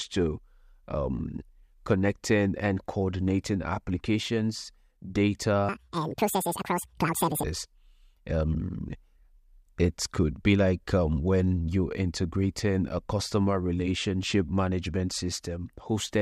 to um, connecting and coordinating applications, data, and processes across cloud services. Um, it could be like um, when you're integrating a customer relationship management system hosted